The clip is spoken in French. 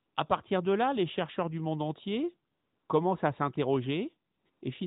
À partir de là, les chercheurs du monde entier commence à s'interroger, et